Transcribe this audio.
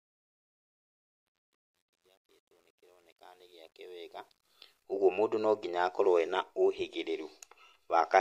nyũmba ĩno kana kĩndũ gĩkĩ gĩakĩtwo nĩ kĩroneka nĩ gĩake wega, ũguo mũndũ no nginya akorwo ena ũhĩgĩrĩru wa